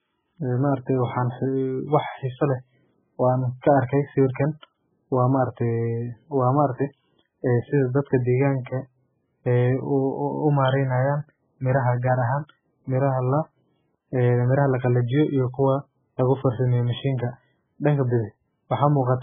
Ee maarte waxaan waa xiiso leh. Waa ka arkay siirkan. Waa maarte, waa maarte ee sida dadka deegaanka ee u maarayaan miraha gaar ahaan, miraha la, ee miraha la qallajyo iyo kuwa lagu fursami mashiinka dhanka badi. Waxa muuqata